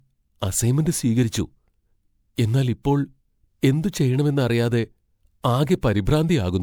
Assignment സ്വീകരിച്ചു, എന്നാൽ ഇപ്പോൾ എന്തുചെയ്യണമെന്ന് അറിയാതെ ആകെ പരിഭ്രാന്തി ആകുന്നു.